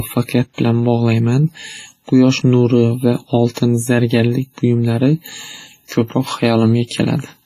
muvoffaqiyat bilan bog'layman quyosh nuri va oltin zargarlik buyumlari ko'proq hayolimga keladi.